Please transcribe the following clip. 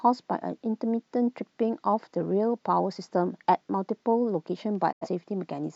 caused by A intermittent tripping of the rail power system at multiple location by safety mechanism